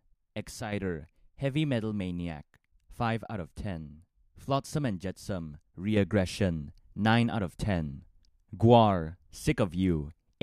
Exciter, Heavy Metal Maniac, 5 out of 10. Flotsam and Jetsam, Reaggression, 9 out of 10. Gwar, Sick of You,